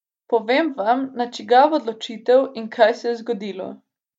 Povem vam, na čigavo odločitev in kaj se je zgodilo!